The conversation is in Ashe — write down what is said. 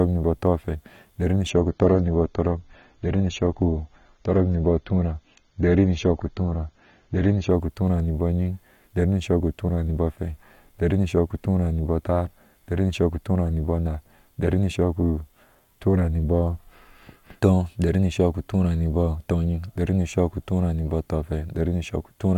nibɔɔ tɔfei dari ni shu ku tɔrɔk nibɔɔ tura dari ni shukuturá, dari ni shukutura nibɔɔ nyiŋ, dari ni shukuturá nibɔɔ afei, dari ni shukuturá nibɔɔ atar dari nishukurá nibɔɔ ana, dari ni shukuturá nisɔs atɔɔ dari ni shukutúrá nibɔɔ tɔnyiŋ, dari ni shukutura nibɔɔ tofei dari ni shuku turá